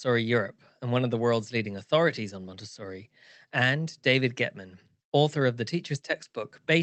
Europe and one of the world's leading authorities on Montessori, and David Gettman, author of the teacher's textbook